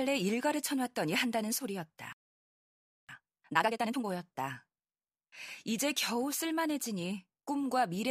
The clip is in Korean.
달래 일가르 쳐놨더니 한다는 소리였다. 나가겠다는 통보였다. 이제 겨우 쓸만해지니 꿈과 미래